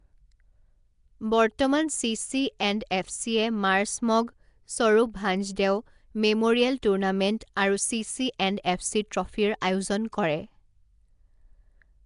বৰ্তমান চিচিএণ্ডএফচিয়ে মাৰ্চ মগ, স্বৰূপ ভাঞ্জদেও মেম'ৰিয়েল টুৰ্ণামেণ্ট আৰু চিচিএণ্ডএফচি ট্ৰফীৰ আয়োজন কৰে।